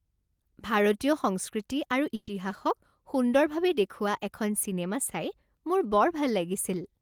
ভাৰতীয় সংস্কৃতি আৰু ইতিহাসক সুন্দৰভাৱে দেখুওৱা এখন চিনেমা চাই মোৰ বৰ ভাল লাগিছিল।